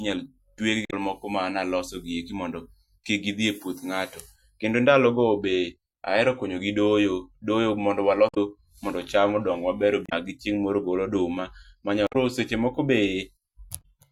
inyal twegi maloso gieki mondo kik gidhi e puoth ngato. Kendo ndalogo be ahero konyogi doyo, doyo mondo walos puodho mondo cham odong maber odhi onyagi chieng moro ogol oduma obi Koro seche moko be,